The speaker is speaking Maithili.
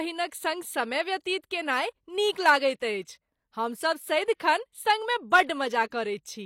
बहिनक सङ्ग समय व्यतीत कयनाय नीक लगैत अछि। हमसब सदिखन सङ्गमे बड्ड मजा करैत छी।